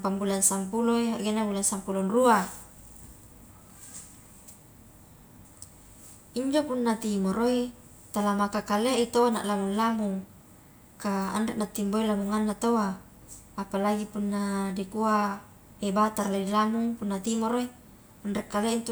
bulan sampuloi saggengna bulan sampulong rua, injo punna timoroi tala maka kalea i tau na lamung-lamung, ka anre na timboi lamunganna taua, apalagi punna dikua e bata la nilamung punna timoroi, anre kalea intu